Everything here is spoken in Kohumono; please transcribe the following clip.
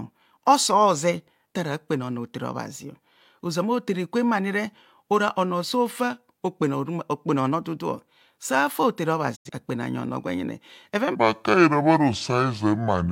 oso ze nta ra kpere onor hotere obhazi ozama hotere kwemanire ora onor so far okpene onor dudu safa hotere obhazi a kpene anyi onor gwen jene, bheven baka bhera bha roso a'zoi manire